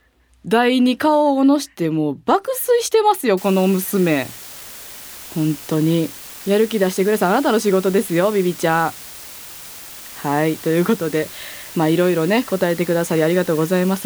第に顔をのしてもう爆睡してますよこの娘本当にやる気出してくれさいあなたの仕事ですよビビちゃんはいということでまあいろいろね答えてくださりありがとうございます